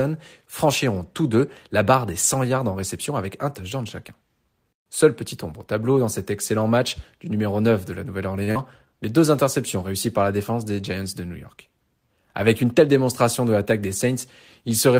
franchiront tous deux la barre des 100 yards en réception avec un touchdown chacun. Seul petit ombre au tableau dans cet excellent match du numéro 9 de la Nouvelle-Orléans, les deux interceptions réussies par la défense des Giants de New York. Avec une telle démonstration de l'attaque des Saints, il serait